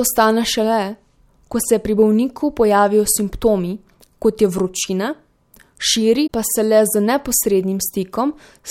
postane šele, ko se pri bolniku pojavijo simptomi, kot je vročina, širi pa se le z neposrednim stikom